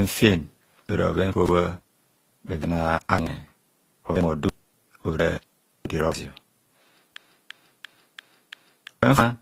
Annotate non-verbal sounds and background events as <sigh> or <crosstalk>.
fen ora bhoven fabha <stammering> bhoven bhodu fara bhuzep